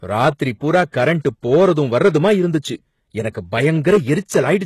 ராத்திரி பூரா கரண்ட் போறதும் வர்றதுமா இருந்துச்சு, எனக்கு பயங்கர எரிச்சலாயிடுச்சு